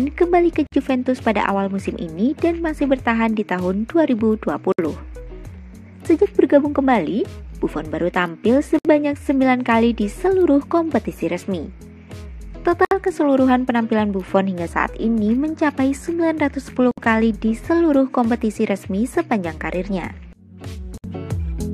kembali ke Juventus pada awal musim ini dan masih bertahan di tahun 2020. Sejak bergabung kembali, Buffon baru tampil sebanyak 9 kali di seluruh kompetisi resmi. Total keseluruhan penampilan Buffon hingga saat ini mencapai 910 kali di seluruh kompetisi resmi sepanjang karirnya.